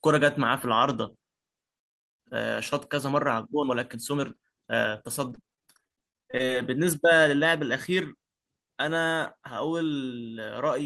كرة جت معاه في العارضة آه، شاط كذا مرة على الجون ولكن سومر آه، تصدى آه، بالنسبة للاعب الأخير أنا هقول رأي